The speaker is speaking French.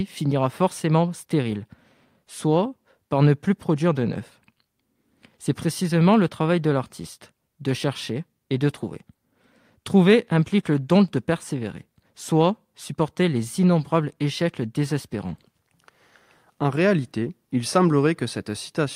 finira forcément stérile, soit par ne plus produire de neuf. C'est précisément le travail de l'artiste, de chercher et de trouver. Trouver implique le don de persévérer, soit supporter les innombrables échecs désespérants. En réalité, il semblerait que cette citation